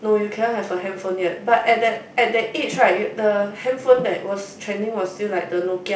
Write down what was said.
no you cannot have a handphone yet but at that at that age right you the handphone that was trending was still like the Nokia